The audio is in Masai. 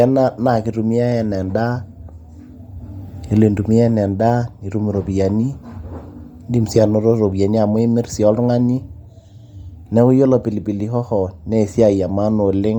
ena naa kitumiay enaa endaa yiolo intumia enaa endaa nitum iropiyiani indim sii anoto iropiyiani amu imirr sii oltung'ani neeku yiolo pilipili hoho nee esiai e maana oleng